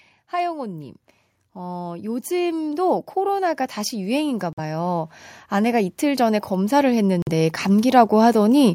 하영호님, 어, 요즘도 코로나가 다시 유행인가 봐요. 아내가 이틀 전에 검사를 했는데 감기라고 하더니